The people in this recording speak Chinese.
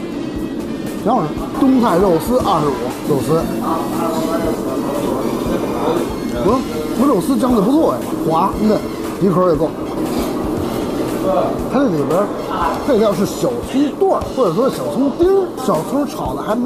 挺好吃。冬菜肉丝二十五，肉丝，嗯，这肉丝浆的不错呀，滑嫩，一口也够。它这里边配料是小葱段儿，或者说小葱丁儿，小葱炒的还没